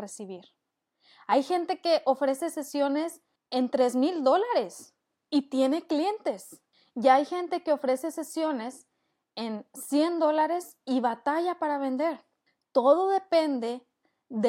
recibir. Hay gente que ofrece sesiones en tres mil dólares y tiene clientes. Y hay gente que ofrece sesiones en 100 dólares y batalla para vender. Todo depende del